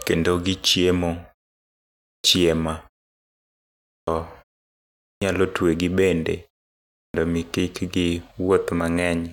kendo gichiemo achiema, inyalo twegi bende mondo omi kik giwuoth mang'eny